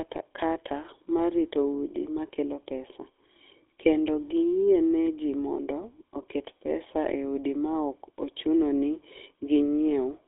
kata gi kata mar rito udi makelo pesa kendo giyie neji mondo oket pesa] eudi maok ochuno ni ginyiew